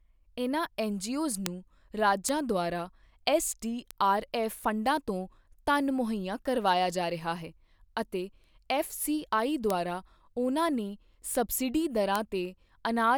ਇਨ੍ਹਾਂ ਐੱਨਜੀਓਜ਼ ਨੂੰ ਰਾਜਾਂ ਦੁਆਰਾ ਐੱਸਡੀਆਰਐੱਫ ਫੰਡਾਂ ਤੋਂ ਧਨ ਮੁਹੱਇਆ ਕਰਵਾਇਆ ਜਾ ਰਿਹਾ ਹੈ ਅਤੇ ਐੱਫਸੀਆਈ ਦੁਆਰਾ ਉਨ੍ਹਾਂ ਨੇ ਸਬਸਿਡੀ ਦਰਾਂ ਤੇ ਅਨਾਜ